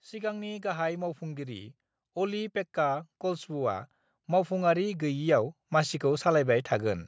सिगांनि गाहाय मावफुंगिरि अलि-पेक्का कलसवुआ मावफुंआरि गैयिआव मासिखौ सालायबाय थागोन।